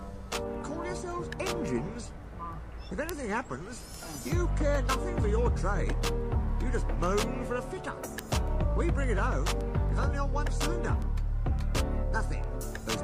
Call yourselves engines? If anything happens, you care nothing for your trade. You just moan for a fitter. We bring it home, if only on one cylinder. Nothing, boasted